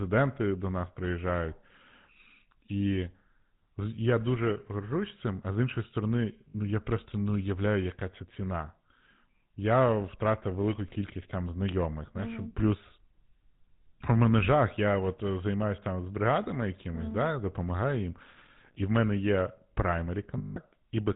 президенти до нас приїжджають. І я дуже горжусь цим, а з іншої сторони, ну я просто не ну, уявляю, яка це ціна. Я втратив велику кількість там знайомих. Знаєш, mm-hmm. Плюс в менеджах я от е, займаюся там з бригадами якимись, mm-hmm. да, допомагаю їм. І в мене є праймері контакт і